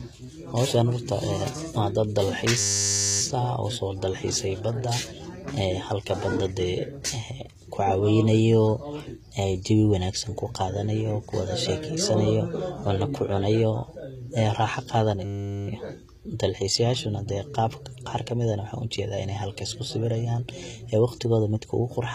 howshaneyto waa dad dal xiis ah oo uso dalxiise bada, halka bada dee kucaaweynayo jeebi wanaagsan kuqadanayo kuwadasheekesanayo ona kucunayo ee raaxa qadanayo, dal xiisayashu na qaar kamid eh na waxaan ujeeda inay halka isku sawirayan ee waqtigooda midka ogu qurxan